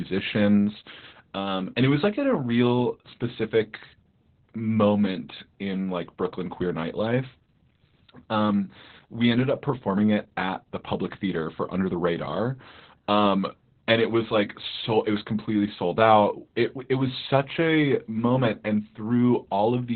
musicians, um, and it was like at a real specific moment in like Brooklyn queer nightlife. Um, we ended up performing it at the Public Theater for Under the Radar. Um, and it was like so it was completely sold out it it was such a moment and through all of